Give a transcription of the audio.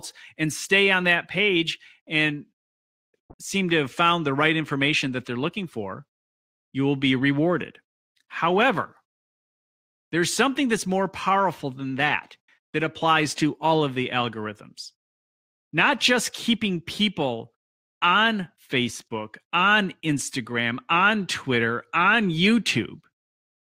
and stay on that page and seem to have found the right information that they're looking for, you will be rewarded. However, there's something that's more powerful than that that applies to all of the algorithms. Not just keeping people on Facebook, on Instagram, on Twitter, on YouTube.